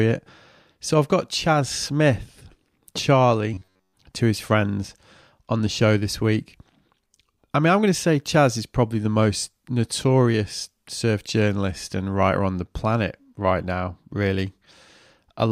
it. So I've got Chas Smith, Charlie, to his friends on the show this week. I mean, I'm going to say Chas is probably the most notorious surf journalist and writer on the planet, right now, really.